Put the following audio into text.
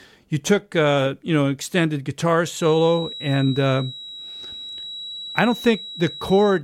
you took, uh, you know, extended guitar solo, and uh, I don't think the chord,